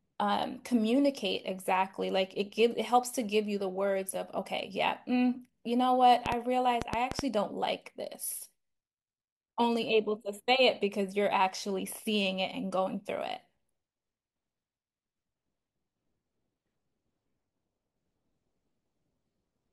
um, communicate exactly. Like it give it helps to give you the words of, okay, yeah, mm, you know what? I realize I actually don't like this. Only able to say it because you're actually seeing it and going through it.